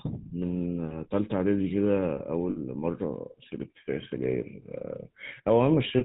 من تالتة اعدادي كده اول مرة شربت فيها سجاير او انا ما